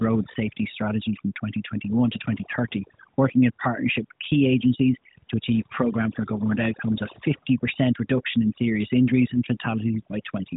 road safety strategy from 2021 to 2030, working in partnership with key agencies to achieve Programme for Government Outcomes of 50% reduction in serious injuries and fatalities by